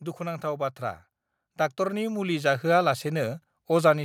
दुखुनांथाव बाथ्रा डाक्टरनि मुलि जाहोआ लासेन अजानिसो